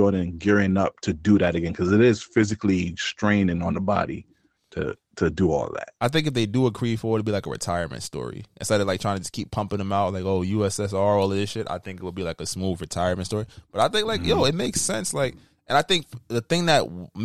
Jordan gearing up to do that again because it is physically straining on the body to to do all that. I think if they do a Creed Four, it'd be like a retirement story instead of like trying to just keep pumping them out like oh USSR all this shit. I think it would be like a smooth retirement story. But I think like mm-hmm. yo, it makes sense like. And I think the thing that